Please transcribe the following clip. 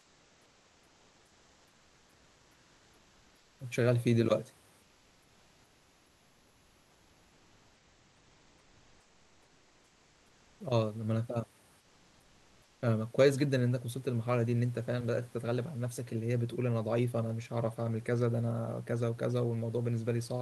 شغال فيه دلوقتي اه لما انا فاهم فاهمك كويس جدا انك وصلت للمرحلة دي ان انت فعلا بدأت تتغلب على نفسك اللي هي بتقول انا ضعيف انا مش هعرف اعمل كذا ده انا كذا وكذا والموضوع بالنسبة لي صعب